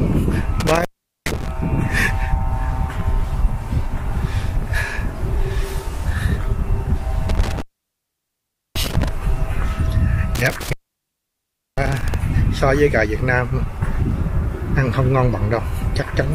so với gà Việt Nam ăn không ngon bằng đâu chắc chắn